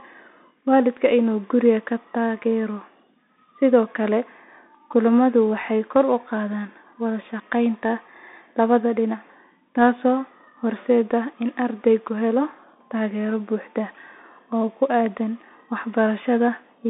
waalidka inuu guriga ka taageero. Sidoo kale, kulamadu waxay kor u qaadaan wada shaqeynta labada dhinac taasoo horseedda in ardaygu helo taageero buuxda oo ku aaddan waxbarashada